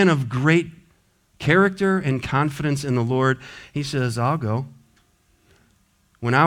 of great character and confidence in the Lord? He says, I'll go. When I